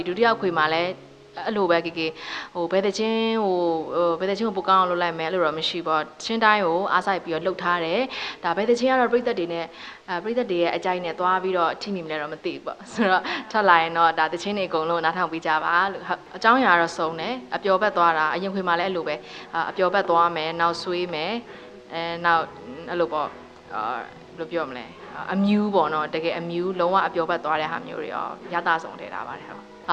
ဒုတိယခွေမှာလည်းအဲ့လိုပဲကေကေဟိုဘယ်တချင်းဟိုဘယ်တချင်းကိုပိုကောင်းအောင်လုပ်လိုက်မယ်အဲ့လိုတော့မရှိပါဘူးချင်းတိုင်းကိုအားဆိုင်ပြီးတော့လှုပ်ထားတယ်ဒါဘယ်တချင်းကတော့ပြိသက်တွေနဲ့အဲပြိသက်တွေရဲ့အကြိုက်နဲ့သွားပြီးတော့ထိမိမလဲတော့မသိဘူးပေါ့ဆိုတော့ထွက်လာရင်တော့ဒါတချင်းတွေအကုန်လုံးနားထောင်ပြီးကြပါလို့အကြောင်းအရာတော့စုံတယ်အပျော်ဘက်သွားတာအရင်ခွေမှာလည်းအဲ့လိုပဲအပျော်ဘက်သွားမယ်နောက်ဆွေးမယ်အဲနောက်အဲ့လိုပေါ့အာဘယ်လိုပြောမလဲအမျိုးပေါ့နော်တကယ်အမျိုးလုံးဝအပျော်ဘက်သွားတဲ့ဟာမျိုးတွေရောရတာဆုံးထည့်ထားပါတယ်ဟုတ်အ